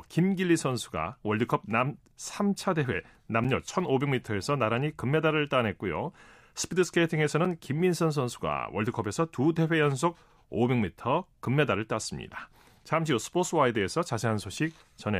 김길리 선수가 월드컵 남 3차 대회 남녀 1500m에서 나란히 금메달을 따냈고요. 스피드스케이팅에서는 김민선 선수가 월드컵에서 두 대회 연속 500m 금메달을 땄습니다. 잠시 후 스포츠와이드에서 자세한 소식